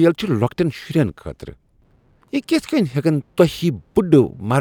چھ لوکٹِین شرین خٲطرٕ۔ یہ کتھ کٔنۍ ہیکن تۄہہ ہوۍ بُڑٕ